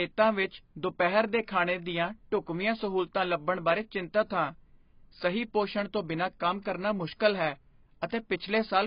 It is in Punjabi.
ਖੇਤਾਂ ਵਿੱਚ ਦੁਪਹਿਰ ਦੇ ਖਾਣੇ ਦੀਆਂ ਢੁੱਕਵੀਆਂ ਸਹੂਲਤਾਂ ਲੱਭਣ ਬਾਰੇ ਚਿੰਤਤ ਹਾਂ। ਸਹੀ ਪੋਸ਼ਣ ਤੋਂ ਬਿਨਾਂ ਕੰਮ ਕਰਨਾ ਮੁਸ਼ਕਲ ਹੈ, ਅਤੇ ਪਿਛਲੇ ਸਾਲ,